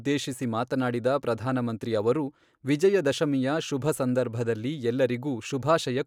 ಮಾತನಾಡಿದ ಪ್ರಧಾನಮಂತ್ರಿ ಅವರು, ವಿಜಯ ದಶಮಿಯ ಶುಭ ಸಂದರ್ಭದಲ್ಲಿ ಎಲ್ಲರಿಗೂ ಶುಭಾಶಯ